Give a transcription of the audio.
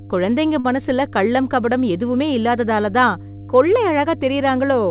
குழந்தைங்க மனசுல கள்ளம் கபடம் எதுமே இல்லாததாலதான், கொள்ளை அழகா தெரியறாங்களோ...